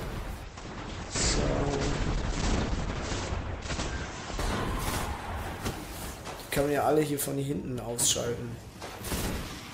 So. Die kann man ja alle hier von hinten ausschalten.